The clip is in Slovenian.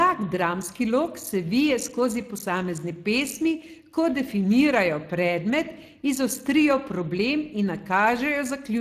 Blag dramski lok se vije skozi posamezne pesmi, ko definirajo predmet, izostrijo problem in nakažejo